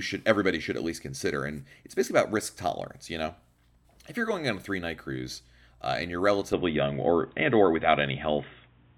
should everybody should at least consider, and it's basically about risk tolerance. You know, if you're going on a three night cruise uh, and you're relatively young or and or without any health